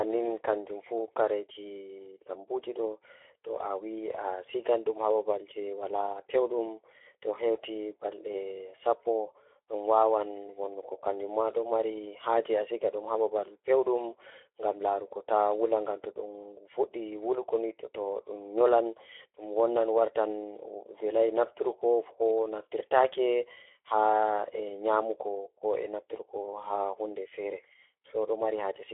waɗɗi, kayitugal keeri foti njammugo jowri lewruɗi so haje feere fi fiildeeji. Ko tokki ɓe ɗum neɗɗa ko feere fotaade e leyƴi, wi'aajo suufu e ɓe njama. So kayitugal ɗum njahi ɓe ɓuri laawol walla